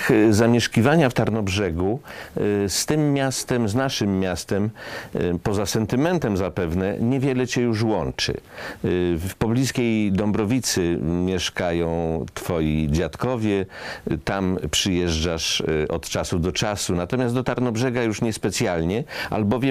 y, zamieszkiwania w Tarnobrzegu y, z tym miastem, z naszym miastem, y, poza sentymentem zapewne, niewiele cię już łączy. W pobliskiej Dąbrowicy mieszkają twoi dziadkowie, tam przyjeżdżasz od czasu do czasu, natomiast do Tarnobrzega już niespecjalnie, albowiem